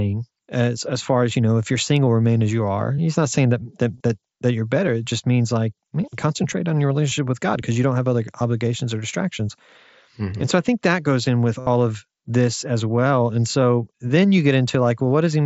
saying as as far as you know, if you're single, remain as you are. He's not saying that that that that you're better. It just means like man, concentrate on your relationship with God because you don't have other obligations or distractions. Mm-hmm. And so I think that goes in with all of this as well. And so then you get into like, well, what does he